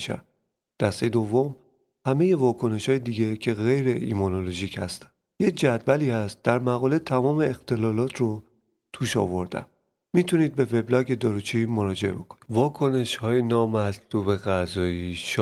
میشه. دسته دوم همه واکنش های دیگه که غیر ایمونولوژیک هستن یه جدولی هست در مقاله تمام اختلالات رو توش آوردم میتونید به وبلاگ داروچی مراجعه بکنید واکنش های نامطلوب غذایی